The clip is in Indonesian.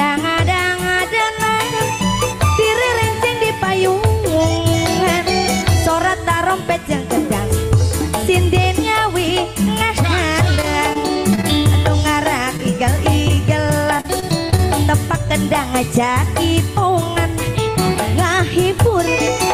adang adangan Piri renceng di payungan Sorat tarompet yang kedang Sindin nyawi ngahalang Duk igel-igelan Tempat kendang aja ipungan Ngahibur